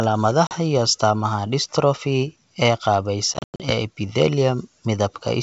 calaamadaha iyo astaamaha dystrophy ee qaabaysan ee epithelium midabka